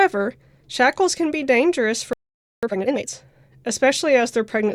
However, Shackles can be dangerous for pregnant inmates, especially as their pregnancies